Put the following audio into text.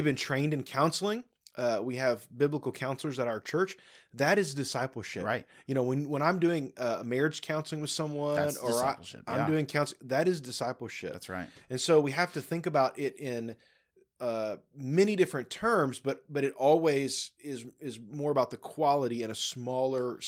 been trained in counseling. Uh, we have biblical counselors at our church. That is discipleship, right? You know, when when I'm doing uh, marriage counseling with someone, That's or I, am doing counseling, that is discipleship. That's right. And so we have to think about it in uh, many different terms, but but it always is is more about the quality in a smaller